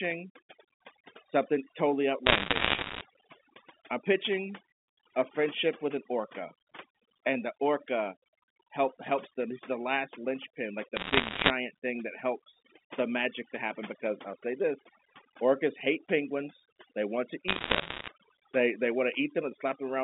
pitching something totally outlandish. I'm pitching a friendship with an orca, and the orca help helps them. He's the last linchpin, like the big giant thing that helps the magic to happen. Because I'll say this: orcas hate penguins. They want to eat them. They they want to eat them and slap them around